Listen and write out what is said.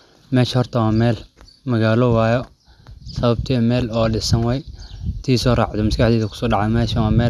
mesha horta waa meel magalo wayo sababto Meel oo disan waye tii soracdo maskaxdeyda kusodacdo meeshan waa meel